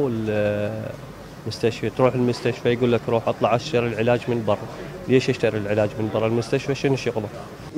والمستشفى تروح المستشفى يقول لك روح اطلع اشتري العلاج من برا ليش اشتري العلاج من برا المستشفى شنو شغله